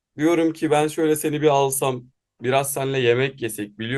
Diyorum ki ben şöyle seni bir alsam, biraz seninle yemek yesek.